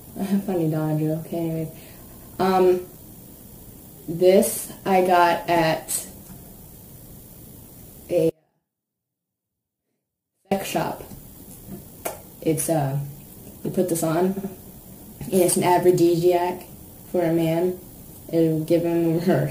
funny dollar drill. Okay, anyways. Um, this I got at a sex shop. It's, uh, you put this on, and it's an aphrodisiac for a man. It'll give him her,